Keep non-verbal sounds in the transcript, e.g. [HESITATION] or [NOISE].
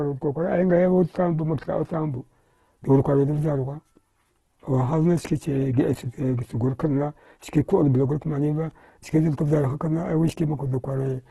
warwud kwakwra aya [HESITATION] daura kwarwi wuda vjarghuwa wahalnach skiche diɗa chgur kanna ski kuɗag blagurka maniva chkini zudka vjarha kanna ai wiski makwuda kware